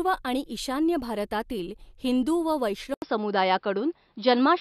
आणि ईशान्य भारतातील हिंदू व वैष्णव समुदायाकडून जन्माष्टमी